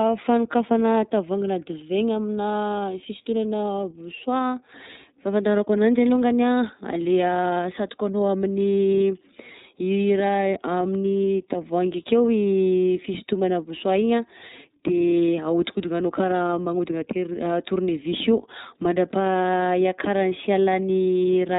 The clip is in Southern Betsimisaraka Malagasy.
fanokafana tavoahanginà divaigna aminà fisintonana bosoa anh, fahafantarako ananjy alongany anh le asatokanao amin'ny i raha amin'ny tavoahangy akeo i fisintomana bosoa iny anh de ahodinkodinanao karaha magnodina ter- tournevis io mandrapa-iakarany sy ialan'ny raha